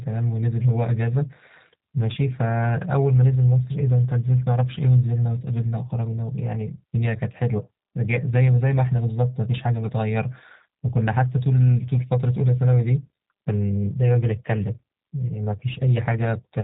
تمام ونزل هو أجازة ماشي فأول ما نزل مصر إيه ده أنت نزلت معرفش إيه ونزلنا واتقابلنا وخرجنا ويعني الدنيا كانت حلوة رجع زي ما زي ما إحنا بالظبط مفيش حاجة متغيرة وكنا حتى طول طول فترة أولى ثانوي دي كان دايما بنتكلم يعني مفيش أي حاجة بتحصل